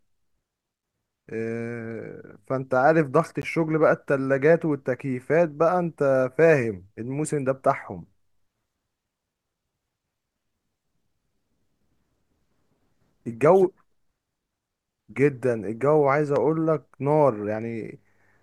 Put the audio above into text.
آه، فانت عارف ضغط الشغل بقى التلاجات والتكييفات بقى انت فاهم الموسم ده بتاعهم الجو جدا الجو عايز اقول لك نار يعني